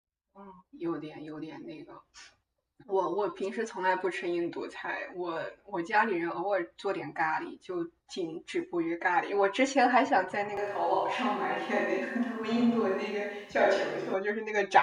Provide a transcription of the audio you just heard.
嗯，有点有点那个，我我平时从来不吃印度菜，我我家里人偶尔做点咖喱，就仅止步于咖喱。我之前还想在那个淘宝上买点那个他们印度那个小球球，就是那个炸